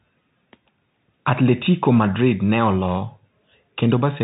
Atletico Madrid ne oloo, kendo Barcelona ne chiegni yudo La Liga